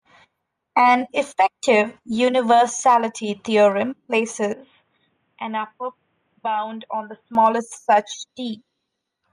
An "effective" universality theorem places an upper bound on the smallest such "t".